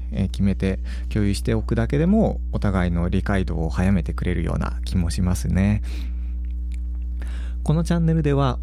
えー、決めて共有しておくだけでもお互いの理解度を早めてくれるような気もしますね。このチャンネルでは